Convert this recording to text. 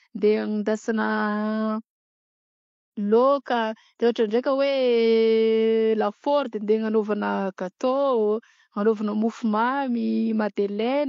ndeha anendasagna laoka de ôhatra ndraika hoe lafoagnaro de andeha agnanaovana gatô agnaovana mofomamy madeleine